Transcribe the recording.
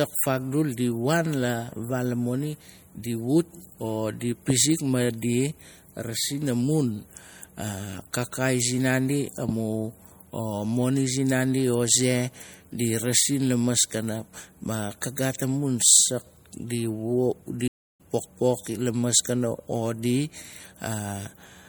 fakdul la vaal a moni. Di wut o di pizik madi rasin amun kakaai sinaandi o moni zin naandio ze di rasin lamaskana. Ma kagaat amun sak di wok adi pokpok. lamaskana o di